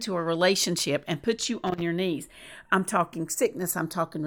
to a relationship and put you on your knees. I'm talking sickness, I'm talking